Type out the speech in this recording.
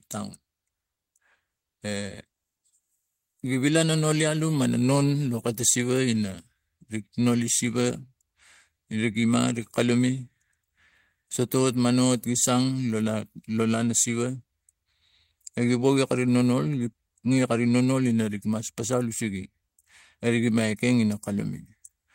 taun vivilai na noli alum mana non katasiva ina rik noli siva ri gima rik kalume sotot mahot gi sang lo lana siva egi wogi kari nonol gi nia lo kari nonol gi mas pasal usege ari imang ekeng ina kalume.